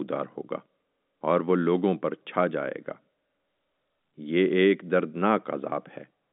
نمودار ہوگا اور وہ لوگوں پر چھا جائے گا یہ ایک دردناک عذاب ہے